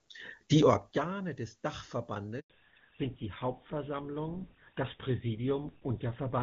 Die Organe des Dachverbandes sind die Hauptversammlung, das Präsidium und der